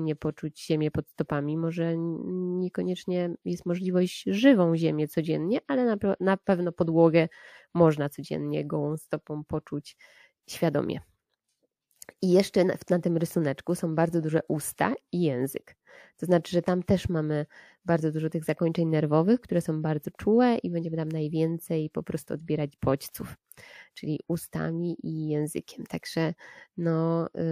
poczuć ziemię pod stopami. Może niekoniecznie jest możliwość żywą ziemię codziennie, ale na, na pewno podłogę można codziennie gołą stopą poczuć świadomie. I jeszcze na, na, tym rysuneczku są bardzo duże usta i język. To znaczy, że tam też mamy bardzo dużo tych zakończeń nerwowych, które są bardzo czułe i będziemy tam najwięcej po prostu odbierać bodźców, czyli ustami i językiem. Także no,